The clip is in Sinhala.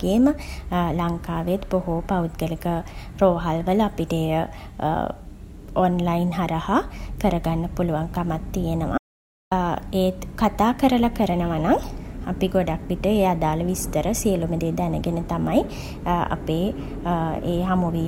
වගේම ලංකාවෙත් බොහෝ පෞද්ගලික රෝහල්වල අපිට එය ඔන්ලයින් හරහා කරගන්න පුළුවන්කමක් තියෙනවා ඒත් කතා කරලා කරනව නම් අපි ගොඩක් විට ඒ අදාළ විස්තර සියලුම දේ දැනගෙන තමයි අපේ ඒ හමුවීමට